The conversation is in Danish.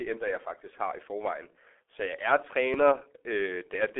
klienter, jeg faktisk har i forvejen. Så jeg er træner, øh, det er det,